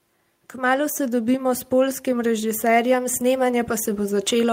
Kmalu se dobimo s poljskim režiserjem, snemanje pa se bo začelo